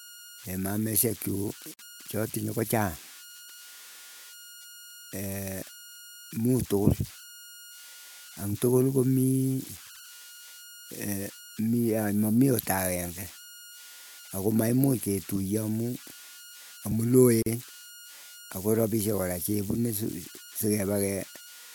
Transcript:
mameshek chuu chatinye kochang. muut tugul ang tukul komii, e mamii ota agenge akomaimuch ketuye amuu amu loen. Ako rapisyek kora chepune sikepa ke